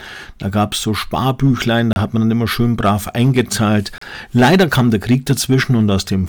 Da gab es so Sparbüchlein, da hat man dann immer schön brav eingezahlt. Leider kam der Krieg dazwischen und aus dem